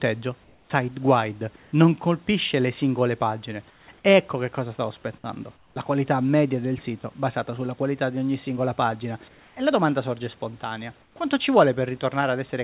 punteggio side-wide, non colpisce le singole pagine. Ecco che cosa stavo aspettando, la qualità media del sito, basata sulla qualità di ogni singola pagina. E la domanda sorge spontanea. Quanto ci vuole per ritornare ad essere